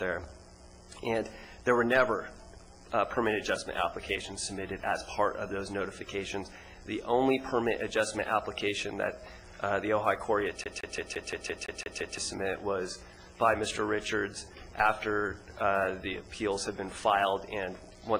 there. And there were never uh, permit adjustment applications submitted as part of those notifications. The only permit adjustment application that uh, the Ojai Quarry attempted submit was by Mr. Richards after uh, the appeals had been filed and once